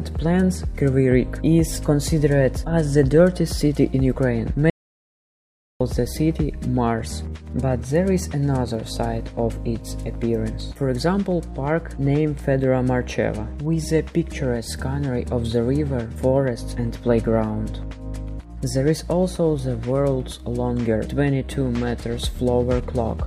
plants. Kryvyi is considered as the dirtiest city in Ukraine. Many the city Mars. But there is another side of its appearance. For example, park named Fedora Marcheva, with a picturesque scenery of the river, forests and playground. There is also the world's longer 22 meters flower clock.